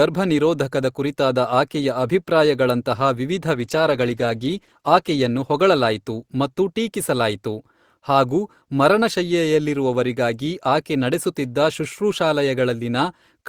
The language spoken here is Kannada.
ಗರ್ಭನಿರೋಧಕದ ಕುರಿತಾದ ಆಕೆಯ ಅಭಿಪ್ರಾಯಗಳಂತಹ ವಿವಿಧ ವಿಚಾರಗಳಿಗಾಗಿ ಆಕೆಯನ್ನು ಹೊಗಳಲಾಯಿತು ಮತ್ತು ಟೀಕಿಸಲಾಯಿತು ಹಾಗೂ ಮರಣಶಯ್ಯೆಯಲ್ಲಿರುವವರಿಗಾಗಿ ಆಕೆ ನಡೆಸುತ್ತಿದ್ದ ಶುಶ್ರೂಷಾಲಯಗಳಲ್ಲಿನ